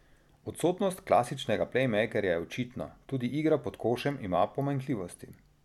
Odsotnost klasičnega plejmejkerja je očitna, tudi igra pod košem ima pomanjkljivosti.